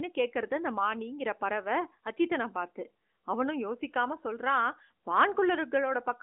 கேட்குறது அந்த மாணிங்கிற பறவை அச்சித்தனை பார்த்து அவனும் யோசிக்காமல் சொல்கிறான் வான்குள்ளர்களோட